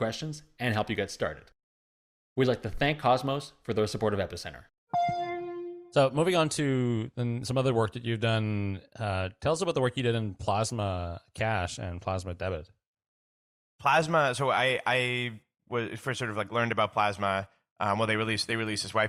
questions and help you get started. We'd like to thank Cosmos for their support of Epicenter. So, moving on to some other work that you've done, uh, tell us about the work you did in Plasma Cash and Plasma Debit. Plasma. So, I I was first sort of like learned about Plasma. Um, well, they released they released this white